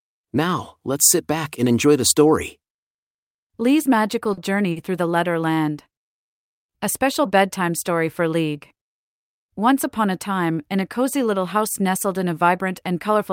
Now, let's sit back and enjoy the story. Lea's magical journey through the letter land. A special bedtime story for Lea. Once upon a time, in a cozy little house nestled in a vibrant and colorful